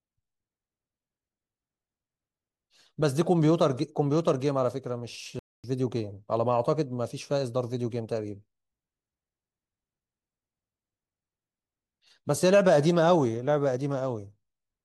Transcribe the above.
بس دي كمبيوتر جي... كمبيوتر جيم على فكره مش فيديو جيم على ما اعتقد ما فيش فيها اصدار فيديو جيم تقريبا بس هي لعبه قديمه قوي لعبه قديمه قوي